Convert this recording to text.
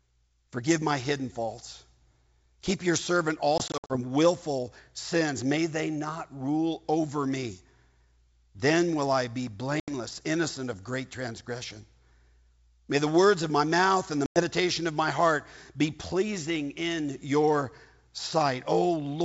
Forgive my hidden faults. Keep your servant also from willful sins. May they not rule over me. Then will I be blameless, innocent of great transgression. May the words of my mouth and the meditation of my heart be pleasing in your sight. O oh,